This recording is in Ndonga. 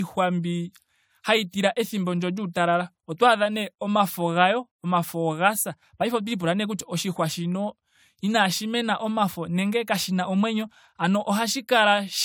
iihwa mbi hayi tila ethimbo ndyo lyuutalala. oto adha nee omafo gayo. omafo oga sa. paife ooto ipula nee kutya oshihwa shino inaashi mena omafo nenge kashina omwenyo. ano ohashi kala